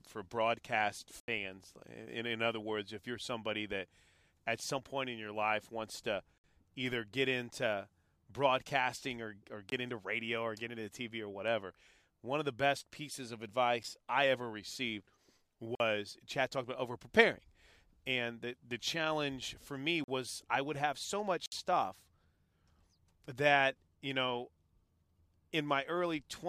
for broadcast fans. In in other words, if you're somebody that at some point in your life wants to either get into broadcasting or, or get into radio or get into TV or whatever, one of the best pieces of advice I ever received was Chad talked about over preparing and the, the challenge for me was I would have so much stuff that, you know, in my early